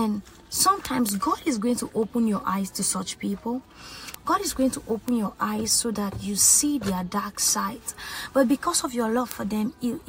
and sometimes God is going to open your eyes to such people. God is going to open your eyes so that you see their dark side. But because of your love for them, it,